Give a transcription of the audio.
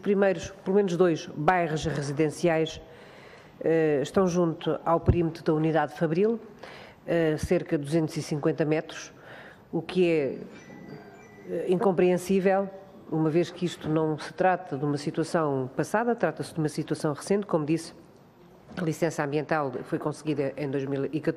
primeiros, pelo menos dois, bairros residenciais uh, estão junto ao perímetro da unidade Fabril, uh, cerca de 250 metros, o que é eh, incompreensível, uma vez que isto não se trata de uma situação passada, trata-se de uma situação recente, como disse, a licença ambiental foi conseguida em 2014.